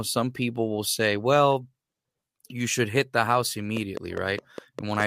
some people will say, "Well, you should hit the house immediately, right?" And when I